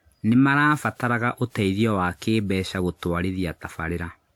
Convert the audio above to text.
Nĩmarabataraga ũteithio wa kĩmbeca gũtwarithia tafaarĩra